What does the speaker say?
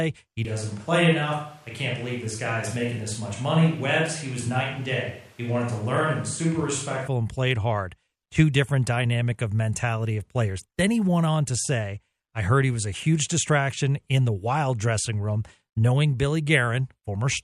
he doesn't play enough. I can't believe this guy is making this much money. Webbs, he was night and day. He wanted to learn and was super respectful and played hard. Two different dynamic of mentality of players. Then he went on to say, I heard he was a huge distraction in the Wild dressing room, knowing Billy Guerin, former